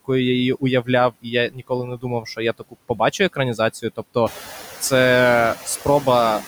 якою я її уявляв, і я ніколи не думав, що я таку побачу екранізацію. Тобто це спроба,